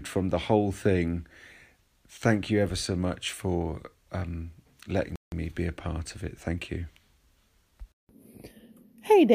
from the whole thing. Thank you ever so much for um, letting me be a part of it. Thank you. Hey